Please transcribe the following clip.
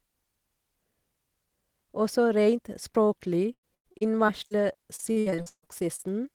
Også reint språklig innvarsler seersuksessen